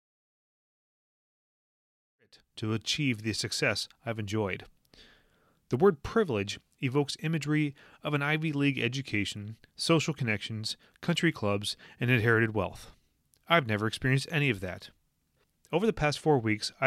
hard work, and lots of grit to achieve the success I've enjoyed. The word privilege evokes imagery of an Ivy League education, social connections, country clubs, and inherited wealth. I've never experienced any of that. Over the past four weeks, I've